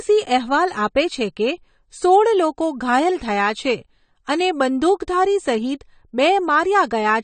અહેવાલ આપે છે કે સોળ લોકો ઘાયલ થયા છે, અને બંદૂકધારી સહિત બે માર્યા ગયા